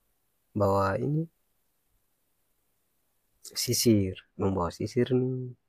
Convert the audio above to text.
bawa ini sisir dong bawa sisir ni